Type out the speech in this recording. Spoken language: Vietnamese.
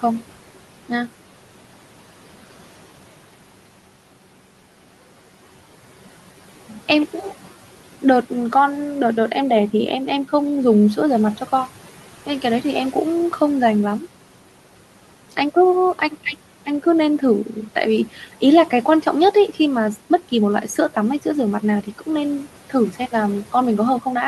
không nha em cũng đợt con đợt đợt em đẻ thì em em không dùng sữa rửa mặt cho con nên cái đấy thì em cũng không dành lắm anh cứ anh anh anh cứ nên thử tại vì ý là cái quan trọng nhất ấy khi mà bất kỳ một loại sữa tắm hay sữa rửa mặt nào thì cũng nên thử xem là con mình có hợp không đã